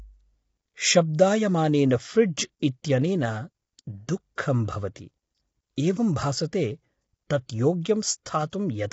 शब्दायमानेन fridge इत्यनेन दुःखं भवति, एवं भासते तत् योग्यं स्थातुं